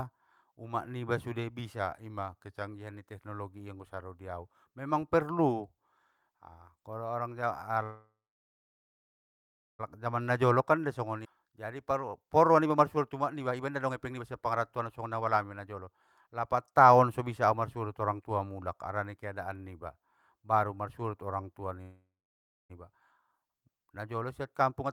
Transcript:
umak niba sude bisa ima!, kecanggihan tehnologi i anggo saro diau, memang perlu! A klo ora- alak jaman najolo kan inda songoni, jadi par- por roa niba marsuo dot umak niba iba inda dong epeng niba sian pangarattoan on songon nau alami najolo, lapan taon! So bisa au pasuo dot orang tua mulak, harani keadaan niba, baru marsuo dot orang tua niba, najolo sian kampung